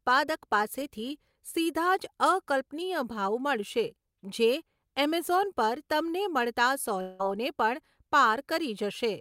ઉત્પાદક પાસેથી સીધા જ અકલ્પનીય ભાવ મળશે જે એમેઝોન પર તમને મળતા સોદાઓને પણ પાર કરી જશે.